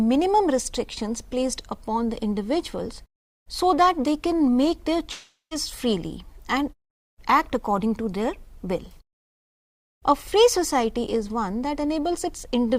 minimum restrictions placed upon the individuals so that they can make their choices freely and act according to their will. A free society is one that enables its